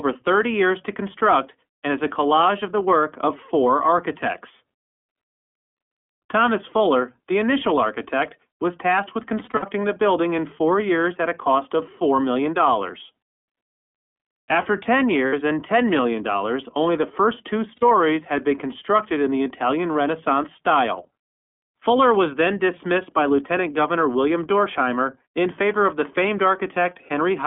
over 30 years to construct and is a collage of the work of four architects. Thomas Fuller, the initial architect, was tasked with constructing the building in four years at a cost of $4 million. After 10 years and $10 million, only the first two stories had been constructed in the Italian Renaissance style. Fuller was then dismissed by Lieutenant Governor William Dorsheimer in favor of the famed architect Henry